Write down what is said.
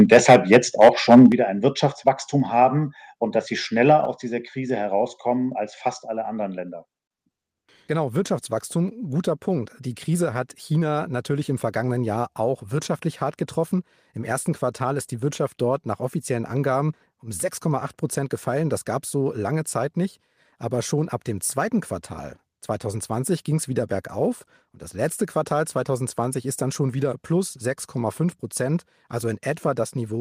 deshalb jetzt auch schon wieder ein Wirtschaftswachstum haben und dass sie schneller aus dieser Krise herauskommen als fast alle anderen Länder. Genau, Wirtschaftswachstum, guter Punkt. Die Krise hat China natürlich im vergangenen Jahr auch wirtschaftlich hart getroffen. Im ersten Quartal ist die Wirtschaft dort nach offiziellen Angaben um 6,8 Prozent gefallen. Das gab es so lange Zeit nicht. Aber schon ab dem zweiten Quartal 2020 ging es wieder bergauf und das letzte Quartal 2020 ist dann schon wieder plus 6,5 Prozent, also in etwa das Niveau